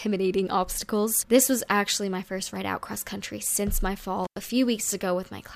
intimidating obstacles. This was actually my first ride out cross country since my fall few weeks ago with my